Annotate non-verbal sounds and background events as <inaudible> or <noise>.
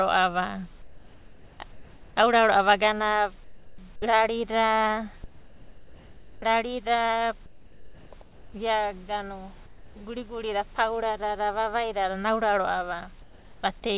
auraro'ava vagana rarida, rarida ia <hesitation> gurigurida pauradada vavaidada a'ana aura ro'ava va teik